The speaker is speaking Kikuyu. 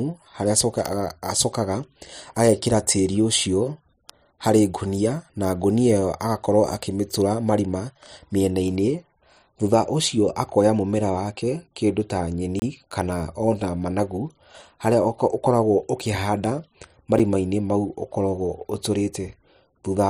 agacoka, acokaga agekĩra tĩĩri ũcio harĩ ngonia, na ngonia ĩyo agakorwo akĩmĩtũra marima mĩena-inĩ, thutha ũcio akoya mũmera wake, kĩndũ ta nyeni kana ona managu harĩa ũkoragwo ũkĩhanda marima-inĩ mau ũkoragwo ũtũrĩte. Thutha